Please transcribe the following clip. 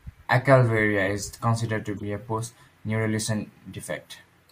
acalvaria is considered to be a postneurulation defect.